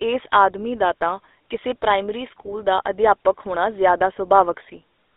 ਏਸ ਆਦਮੀ ਦਾ ਤਾਂ ਕਿਸੇ ਪ੍ਰਾਇਮਰੀ ਸਕੂਲ ਦਾ ਅਧਿਆਪਕ ਹੋਣਾ ਜ਼ਿਆਦਾ ਸੁਭਾਵਕ ਸੀ.